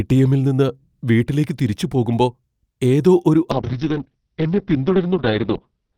എ.ടി.എമ്മിൽ നിന്ന് വീട്ടിലേക്ക് തിരിച്ചു പോകുമ്പോ ഏതോ ഒരു അപരിചിതൻ എന്നെ പിന്തുടരുന്നുണ്ടായിരുന്നു,